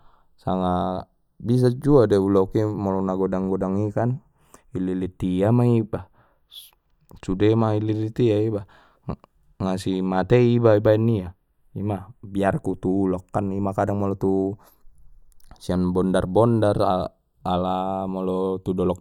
sanga bisa juo do ulok i molo na godang godangi kan ililit ia ma iba sude ma ililit ia iba nga simate iba i baen ia ima biarku tu ulok kan ima kadang molo tu sian bondar bondar ala molo tu dolok